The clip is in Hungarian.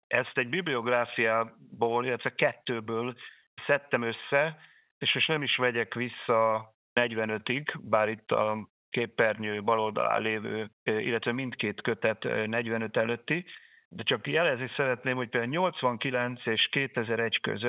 ezt egy bibliográfiából, illetve kettőből szedtem össze, és most nem is vegyek vissza 45-ig, bár itt a képernyő bal oldalán lévő, e, illetve mindkét kötet 45 előtti, de csak jelezni szeretném, hogy például 89 és 2001